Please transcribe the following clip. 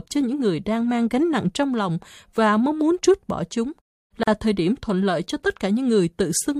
cho những người đang mang gánh nặng trong lòng và mong muốn trút bỏ chúng, là thời điểm thuận lợi cho tất cả những người tự xưng